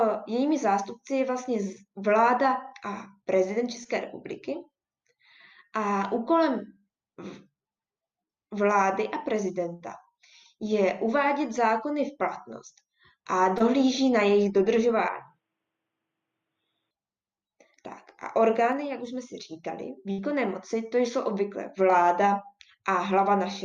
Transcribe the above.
jejími zástupci je vlastně vláda a prezident České republiky. A úkolem vlády a prezidenta je uvádět zákony v platnost a dohlíží na jejich dodržování a orgány, jak už jsme si říkali, výkonné moci, to jsou obvykle vláda a hlava našeho